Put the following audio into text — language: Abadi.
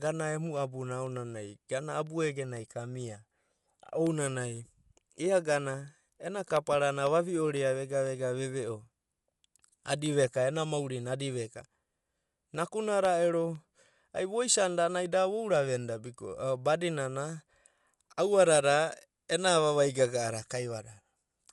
gana emu abuna aonanai abu egenai kamiava ounanai iagana ena kaparana vavi'oria vega veve'o a'adi vakana ena maurina adi veka. Nakudana ero ai voisanda a'anai da voura venda biko badinana auadada ena vavai gaga'ada kaivadadai.